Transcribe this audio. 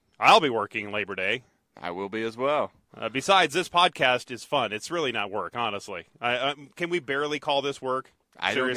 I'll be working Labor Day. I will be as well. Uh, besides, this podcast is fun. It's really not work, honestly. I, um, can we barely call this work? I Seriously.